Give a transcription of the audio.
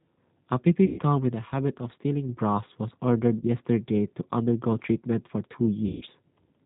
A peeping Tom with A habit of stealing bras was ordered yesterday to undergo treatment for two years